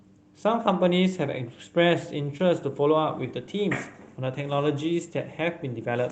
some companies have expressed interest to follow up with the teams on the technologies that have been developed